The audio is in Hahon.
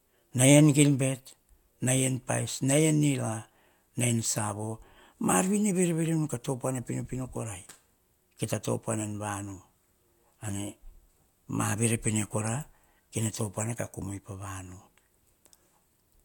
nai en gibet, nai en pais, nai en nira, nai savo, ma ar veri, nene verevere pinopino nu ka topuana pinopino korai. Kita topuana en vanu. Ma vere pene kor, kene kom ei pa vanu.